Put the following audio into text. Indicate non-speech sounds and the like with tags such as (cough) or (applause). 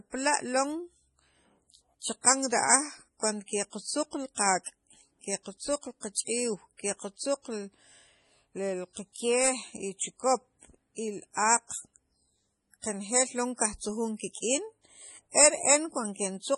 jarpala' lon (noise) chaqan ra'aj cuando qatzuq li qaak' li qatzuq li qach'iiw li qatzuq li li qakyej y chukop y li aaq (noise) qanejeel lon kajtzujun kik'in e re'en cuan kintzuq